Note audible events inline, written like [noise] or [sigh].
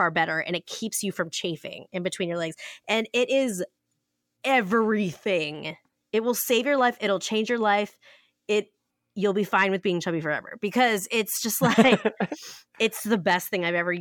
far better, and it keeps you from chafing in between your legs, and it is everything. It will save your life. It'll change your life. It you'll be fine with being chubby forever because it's just [laughs] like it's the best thing I've ever